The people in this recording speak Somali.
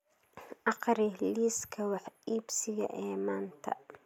akhri liiska wax iibsiga ee maanta